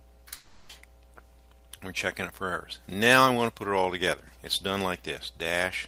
we're checking it for errors now I want to put it all together it's done like this dash